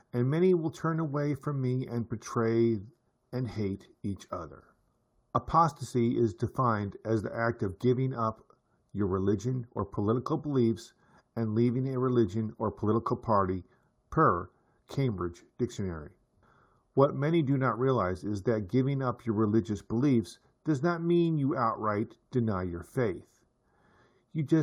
And many will turn away from me and betray and hate each other. Apostasy is defined as the act of giving up your religion or political beliefs and leaving a religion or political party per Cambridge Dictionary. What many do not realize is that giving up your religious beliefs does not mean you outright deny your faith. You just